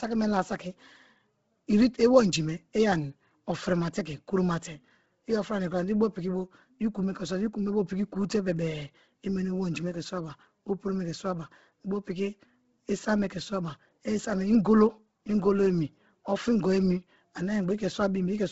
saki ma la saki swaba before ani saki me la saki iwo inji me i ani oferi mate ke kuro mia te i oferimate ke kuro mate-e i bo piki bo iku me ke swate iku me no piki ku-ute bebe-e i meni iwo inji me ke swaba opuro me ke swaba, i bo piki isam me ke swaba, i isam me ke, ingo am me swaba, i isam me ke, ingo lo, ingo lo emi, ofingo emi, ana ayi memgba i ke swaba i ke